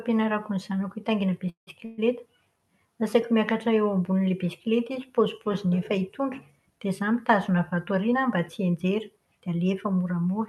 fampianarako ny zanako hitaingina bisikileta. Nasaiko niakatra eo ambonin'ilay bisikileta izy, paozipaozin'ilay efa hitondra, dia zaho mitazona avy ato aoriana mba tsy hianjera. Dia alefako moramora